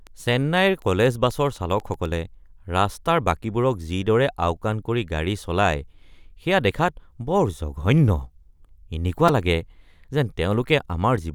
চেন্নাইৰ কলেজ বাছৰ চালকসকলে ৰাস্তাৰ বাকীবোৰক যিদৰে আওকাণ কৰি গাড়ী চলাই সেয়া দেখাত বৰ জঘন্য। এনেকুৱা লাগে যেন তেওঁলোকে আমাৰ